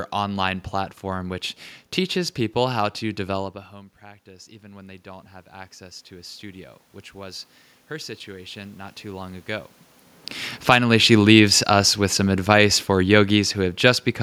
online platform, which teaches people how to develop a home practice even when they don't have access to a studio, which was her situation not too long ago. Finally, she leaves us with some advice for yogis who have just become